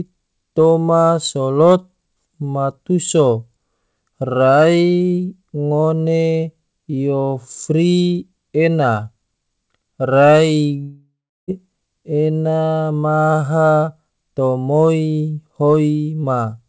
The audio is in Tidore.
toma slot ma tuso, rai ngone yo fri ena, rai ena maha tomoi hoi ma.